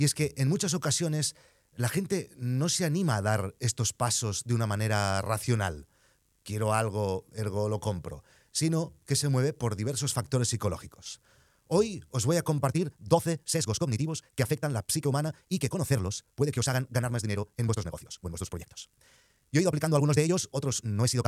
es que en muchas ocasiones la gente no se anima a dar estos pasos de una manera racional quiero algo, ergo lo compro, sino que se mueve por diversos factores psicológicos. Hoy os voy a compartir 12 sesgos cognitivos que afectan la psique humana y que conocerlos puede que os hagan ganar más dinero en vuestros negocios o en vuestros proyectos. Yo he ido aplicando algunos de ellos, otros no he sido